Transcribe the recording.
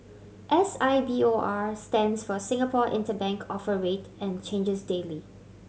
S I B O R stands for Singapore Interbank Offer Rate and changes daily